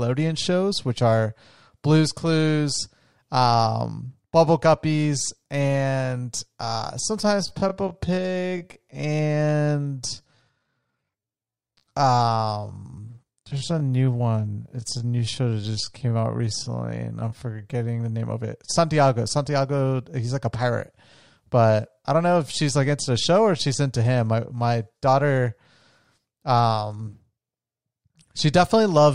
Nickelodeon shows, which are Blue's Clues, um, Bubble Guppies, and uh, sometimes Peppa Pig, and um, there's a new one. It's a new show that just came out recently, and I'm forgetting the name of it. Santiago. Santiago. He's like a pirate, but I don't know if she's like into the show or she's into him. My my daughter, um, she definitely loves